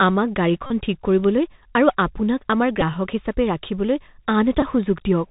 আমাক গাড়ীখন ঠিক কৰিবলৈ আৰু আপোনাক আমাৰ গ্ৰাহক হিচাপে ৰাখিবলৈ আন এটা সুযোগ দিয়ক